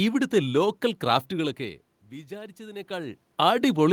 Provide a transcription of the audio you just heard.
ഇവിടുത്തെ ലോക്കൽ ക്രാഫ്റ്റുകളൊക്കെ വിചാരിച്ചതിനേക്കാൾ അടിപൊളിയാണല്ലോ!